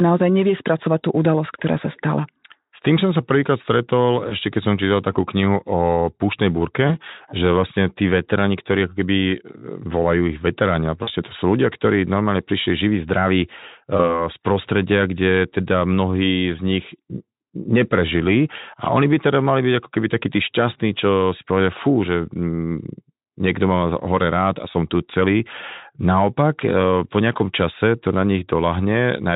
naozaj nevie spracovať tú udalosť, ktorá sa stala. S tým som sa prvýkrát stretol, ešte keď som čítal takú knihu o púštnej búrke, že vlastne tí veteráni, ktorí ako keby e, volajú ich veteráni, ale proste to sú ľudia, ktorí normálne prišli živí, zdraví e, z prostredia, kde teda mnohí z nich neprežili a oni by teda mali byť ako keby takí tí šťastní, čo si povedia, fú, že mm, niekto ma hore rád a som tu celý. Naopak, e, po nejakom čase to na nich dolahne,